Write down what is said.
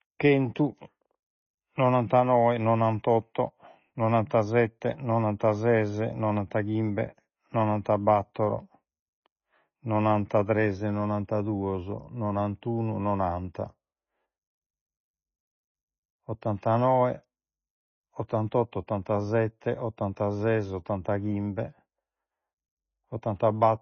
Chentu nonantanoe nonantotto nonantasette nonantases nonantachimbe nonantabattor nonantatres nonantaduos nonantunu nonanta ottantanoe ottantotto ottantasette ottantases ottantachimbe ottantabattor